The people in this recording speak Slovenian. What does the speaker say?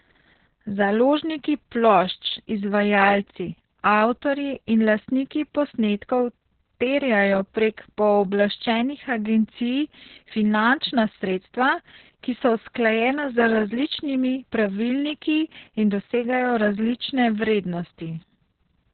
Založniki plošč, izvajalci, avtorji in lastniki posnetkov terjajo prek pooblaščenih agencij finančna sredstva, ki so usklajena z različnimi pravilniki in dosegajo različne vrednosti.